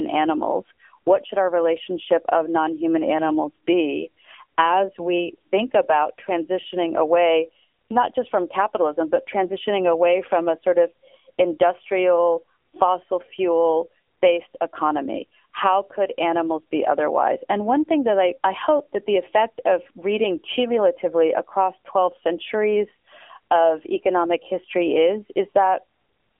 animals? What should our relationship of non human animals be as we think about transitioning away, not just from capitalism, but transitioning away from a sort of industrial, fossil fuel, based economy. How could animals be otherwise? And one thing that I, I hope that the effect of reading cumulatively across 12 centuries of economic history is, is that